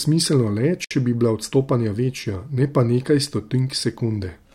smiselno le, če bi bila odstopanja večja, ne pa nekaj stotink sekunde.